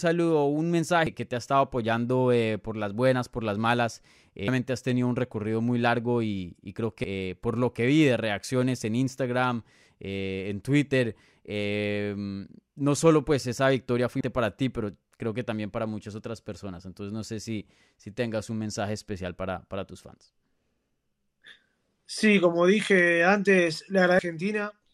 saludo, un mensaje te ha estado apoyando por las buenas, por las malas, obviamente has tenido un recorrido muy largo y, y creo que por lo que vi de reacciones en Instagram, en Twitter, no solo pues esa victoria fue para ti, pero creo que también para muchas otras personas. Entonces no sé si, si tengas un mensaje especial para, tus fans. Sí, como dije antes, le agradezco Argentina.